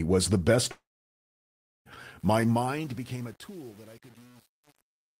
was the best My mind became a tool that I could use either to close